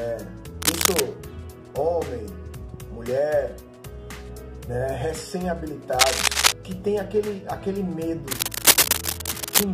né? Isso homem, mulher, né, recém-habilitados, que tem aquele, aquele medo que